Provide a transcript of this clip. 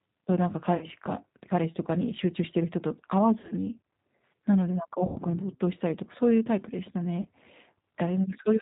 となんか彼氏か、彼氏とかに集中してる人と合わずに、なのでなんか音楽に没頭したりとか、そういうタイプでしたね。あれ、そういう